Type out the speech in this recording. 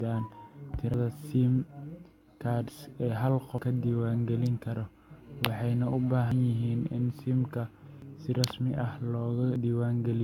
tirada SIM cards ee hal qof ka diiwaangelin karo, waxayna u baahan yihiin in SIM-ka si rasmi ah looga diiwaangeliyo